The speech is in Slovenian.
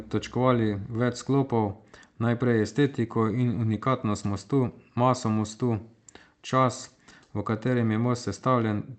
točkovali več sklopov, najprej estetiko in unikatnost mostu, maso mostu, čas, v katerem je most sestavljen,